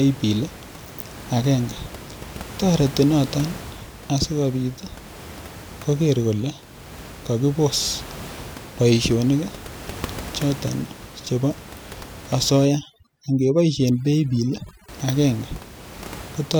paybill iih agenge, toreti noton asigobiit kogeer kole kogiboss boishonik iih choton chebo asoyaa, ingeboishen paybill agenge